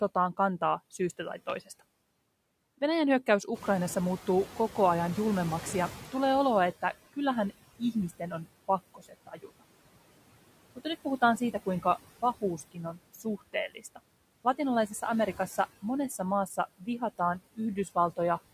sotaan kantaa syystä tai toisesta. Venäjän hyökkäys Ukrainassa muuttuu koko ajan julmemmaksi ja tulee oloa, että kyllähän ihmisten on pakko se tajuta. Mutta nyt puhutaan siitä, kuinka pahuuskin on suhteellista. Latinalaisessa Amerikassa monessa maassa vihataan Yhdysvaltoja